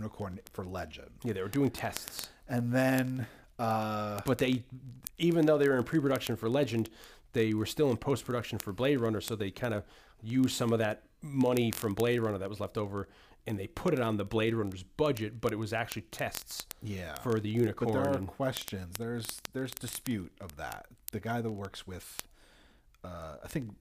unicorn for legend. Yeah, they were doing tests. And then uh, but they, even though they were in pre-production for Legend, they were still in post-production for Blade Runner. So they kind of used some of that money from Blade Runner that was left over and they put it on the Blade Runner's budget, but it was actually tests. Yeah. For the unicorn. But there are questions. There's there's dispute of that. The guy that works with, uh, I think